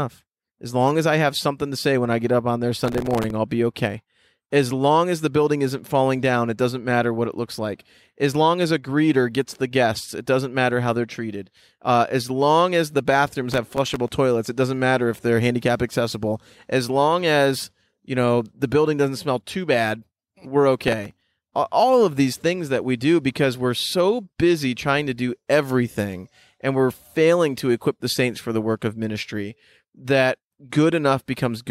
enough. As long as I have something to say when I get up on there Sunday morning, I'll be okay. As long as the building isn't falling down, it doesn't matter what it looks like. As long as a greeter gets the guests, it doesn't matter how they're treated. Uh, as long as the bathrooms have flushable toilets, it doesn't matter if they're handicap accessible. As long as you know the building doesn't smell too bad, we're okay. All of these things that we do because we're so busy trying to do everything and we're failing to equip the saints for the work of ministry that good enough becomes